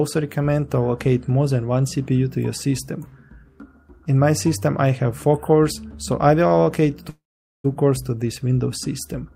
also recommend to allocate more than one CPU to your system. In my system I have 4 cores, so I will allocate 2 cores to this Windows system.